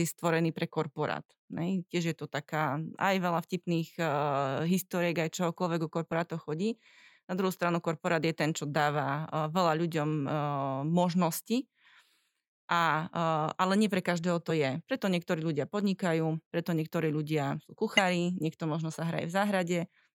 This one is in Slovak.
je stvorený pre korporát. Ne? Tiež je to taká, aj veľa vtipných uh, historiek, aj čokoľvek o korporátoch chodí. Na druhú stranu korporát je ten, čo dáva uh, veľa ľuďom uh, možnosti, a, ale nie pre každého to je. Preto niektorí ľudia podnikajú, preto niektorí ľudia sú kuchári, niekto možno sa hraje v záhrade,